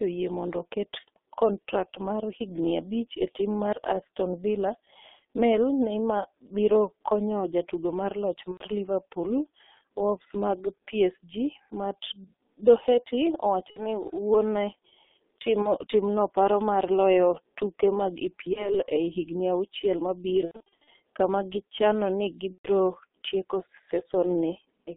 oyie mondo oket kontrak mar higni abich e tim mar Aston Villa (Mail) Neymar biro konyo Jatugo mar loch Liverpool Wolves mar PSG, Matt Doherty, owacho wuone timno paro mar loyo tuke mag EPL ei higni auchiel mabiro kama gichano ni gibiro tieko sesonni e